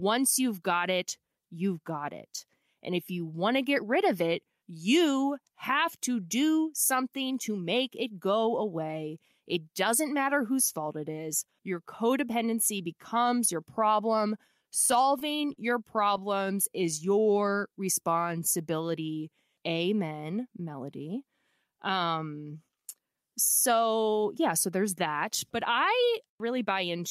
Once you've got it, you've got it. And if you want to get rid of it, you have to do something to make it go away. It doesn't matter whose fault it is. Your codependency becomes your problem. Solving your problems is your responsibility. Amen, Melody. Um so yeah, so there's that. But I really buy into